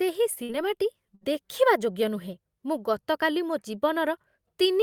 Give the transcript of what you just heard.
ସେହି ସିନେମାଟି ଦେଖିବା ଯୋଗ୍ୟ ନୁହେଁ। ମୁଁ ଗତକାଲି ମୋ ଜୀବନର ତିନି